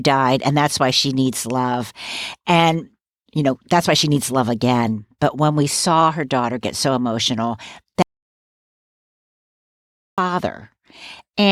died, and that's why she needs love. And, you know, that's why she needs love again. But when we saw her daughter get so emotional, father.